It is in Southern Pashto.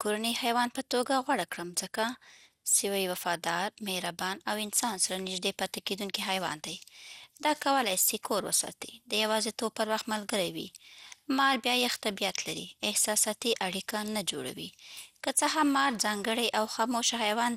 کورني حیوان په توګه غوره کړم، ځکه: سوی وفادار، مهربان او انسان‌سره نږدې پاتې کېدونکی حیوان دی. دا کولی سي کور وساتي، د یوازیتوب پر وخت ملګری وي. مار بیا یخ طبیعت لري، احساساتي اړیکه نه جوړوي. که څه هم مار ځانګړی او خاموش حیوان